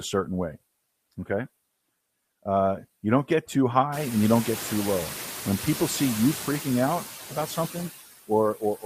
certain way. Okay? Uh, you don't get too high and you don't get too low. When people see you freaking out about something, or, or,